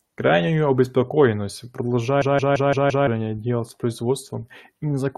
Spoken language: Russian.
Крайнюю обеспокоенность продолжает положение дел с производством и незаконным